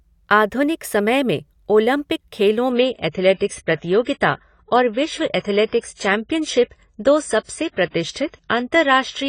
आधुनिक समय में ओलंपिक खेलों में एथलेटिक्स प्रतियोगिता और विश्व एथलेटिक्स चैंपियनशिप दो सबसे प्रतिष्ठित अंतर्राष्ट्रीय